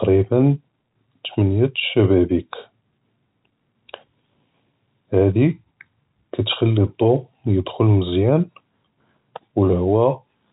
תַקרִיבַּא תְּמַנִיַة שַּבַּאבִּיק, הַדִי כַּתְחַלִּי לַדַּווּ יְדְחוּל מְזִיַאן, וְלְהַוַא